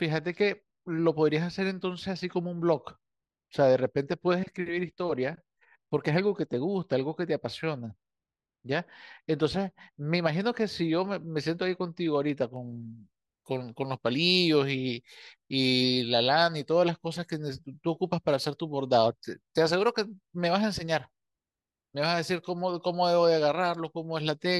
fíjate que lo podrías hacer entonces así como un blog. O sea, de repente puedes escribir historia porque es algo que te gusta, algo que te apasiona, ¿ya? Entonces, me imagino que si yo me, me siento ahí contigo ahorita con, con, con los palillos y, y la lana y todas las cosas que neces- tú ocupas para hacer tu bordado, te te aseguro que me vas a enseñar. Me vas a decir cómo, cómo debo de agarrarlo, cómo es la